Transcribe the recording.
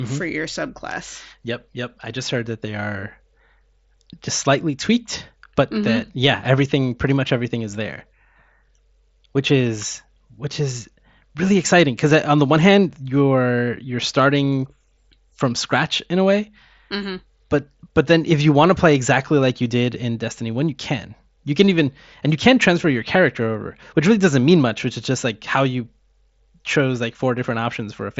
mm-hmm. for your subclass. Yep, yep. I just heard that they are just slightly tweaked, but mm-hmm. that yeah, everything pretty much everything is there, which is which is really exciting because on the one hand you're you're starting from scratch in a way. Mm-hmm. But but then if you want to play exactly like you did in Destiny 1, you can. You can even and you can transfer your character over, which really doesn't mean much, which is just like how you chose like four different options for a